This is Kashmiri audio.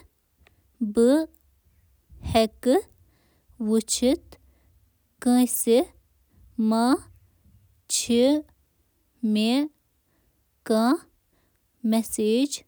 لگاوُن چُھ